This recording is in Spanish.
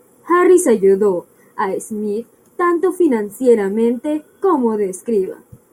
Harris ayudó a Smith tanto financieramente como de escriba.